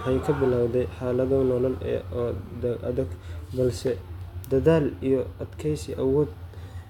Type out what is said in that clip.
waxay ka bilowday xaalado nololeed oo adag, balse dadaal iyo adkaysi awgood